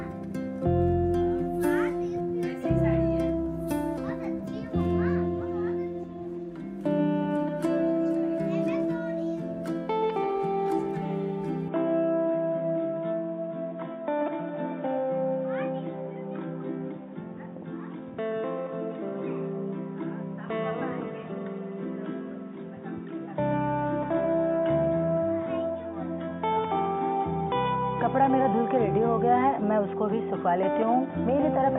कपड़ा मेरा धुल के रेडी हो गया है मैं उसको भी सुखवा लेती हूँ मेरी तरफ